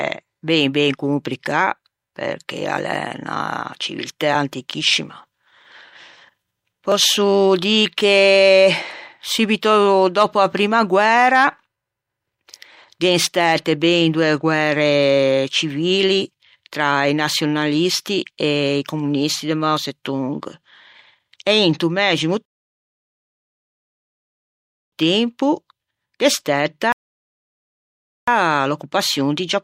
ben ben complicâ perché a l'é unna civiltæ antichiscima. Pòsso dî che subito dòppo a-a primma guæra gh'en stæte ben doe guære civili tra i naçionalisti e i communisti de Mao Tse-Tung e into mæximo tempo gh'é stæta l'occupaçion di